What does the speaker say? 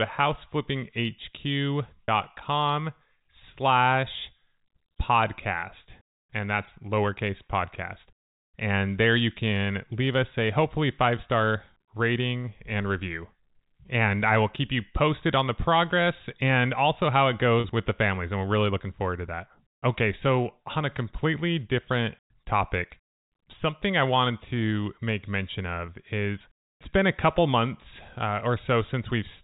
to houseflippinghq.com slash podcast and that's lowercase podcast. And there you can leave us a hopefully five star rating and review. And I will keep you posted on the progress and also how it goes with the families. And we're really looking forward to that. Okay, so on a completely different topic, something I wanted to make mention of is it's been a couple months uh, or so since we've